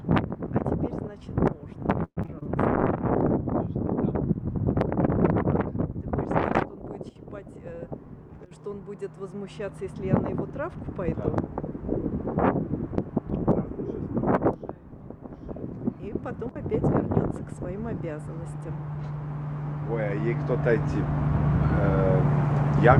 А теперь, значит, можно, пожалуйста. Ты хочешь сказать, что он будет щипать, э, что он будет возмущаться, если я на его травку пойду? Да. потом опять вернется к своим обязанностям. Ой, а ей кто-то эти э,